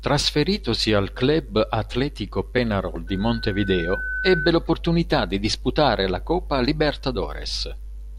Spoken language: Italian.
Trasferitosi al Club Atlético Peñarol di Montevideo, ebbe l'opportunità di disputare la Copa Libertadores.